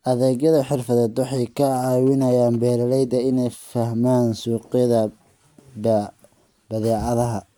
Adeegyada xirfadeed waxay ka caawiyaan beeralayda inay fahmaan suuqyada badeecadaha.